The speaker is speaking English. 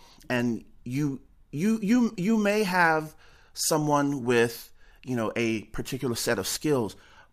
and you you you you may have someone with you know a particular set of skills,